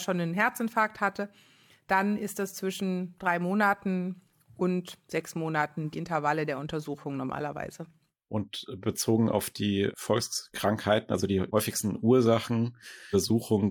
schon einen Herzinfarkt hatte, dann ist das zwischen drei Monaten und sechs Monaten die Intervalle der Untersuchung normalerweise. Und bezogen auf die Volkskrankheiten, also die häufigsten Ursachen Untersuchungen,